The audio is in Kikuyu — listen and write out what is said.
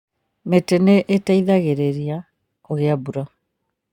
Mĩtĩ nĩ ĩteithagĩrĩria kũgĩa mbura